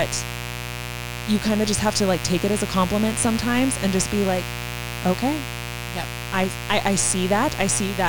but you kind of just have to like take it as a compliment sometimes and just be like, okay. Yep. I, I, I see that. I see